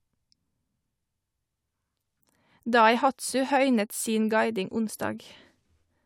Daihatsu høynet sin guiding onsdag.